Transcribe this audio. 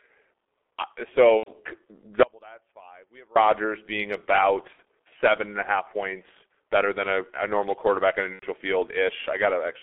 so double Rodgers being about seven and a half points better than a, a normal quarterback on a neutral field ish. I got to actually